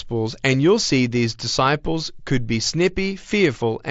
Gospels and you'll see these disciples could be snippy, fearful, and